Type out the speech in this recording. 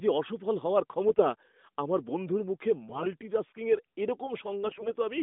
অসফল হওয়ার ক্ষমতা, আমার বন্ধুর মুখে মাল্টিটাস্কিংয়ের এরকম সংজ্ঞা শুনে তো আমি